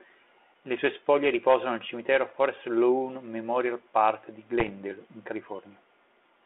Le sue spoglie riposano nel cimitero Forest Lawn Memorial Park, di Glendale, in California.